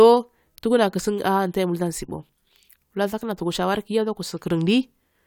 do fungula kisunaa tu'emulan sibbo wulastungi shawari mulaskisindi